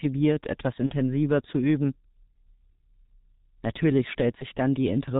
motiviert, etwas intensiver zu üben. Natürlich stellt sich dann die